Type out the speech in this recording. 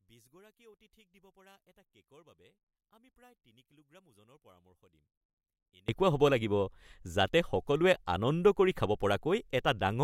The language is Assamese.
২০ গৰাকী অতিথিক দিব পৰা এটা কে'কৰ বাবে, আমি প্ৰায় তিনি কিলোগ্ৰাম ওজনৰ পৰামৰ্শ দিম। এনেকুৱা হ'ব লাগিব যাতে সকলোৱে আনন্দ কৰি খাব পৰাকৈ এটা ডাঙৰ